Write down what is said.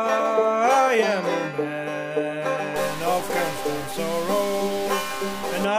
and sorrow, and